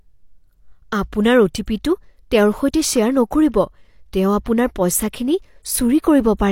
আপোনাৰ অ'.টি.পি.'টো তেওঁৰ সৈতে শ্বেয়াৰ নকৰিব। তেওঁ আপোনাৰ পইচাখিনি চুৰি কৰিব